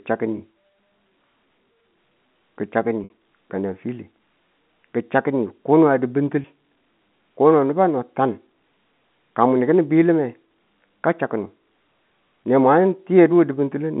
chakni ki̱ chakni ka nan file ki chak ki ni kona a di̱bintil koda nubu no a tan ka mun ki̱nin biyilim me, ka chak nu ne mwa tiye du we di̱bintilu